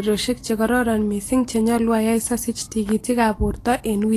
ureriosiek chegororon miising' chenyaluu ayaii sosiich tikiitikaab boortoe eng'